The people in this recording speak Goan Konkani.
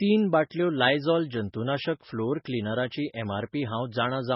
तीन बाटल्यो लायझॉल जंतुनाशक फलोअर क्लीनरां ची एमआरपी हांव जाणा